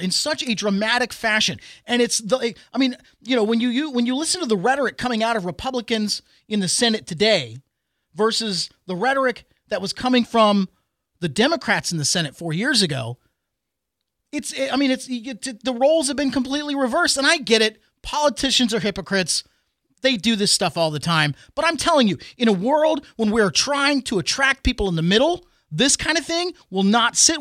in such a dramatic fashion and it's the i mean you know when you, you when you listen to the rhetoric coming out of republicans in the senate today versus the rhetoric that was coming from the Democrats in the Senate four years ago. It's, I mean, it's the roles have been completely reversed, and I get it. Politicians are hypocrites. They do this stuff all the time. But I'm telling you, in a world when we're trying to attract people in the middle, this kind of thing will not sit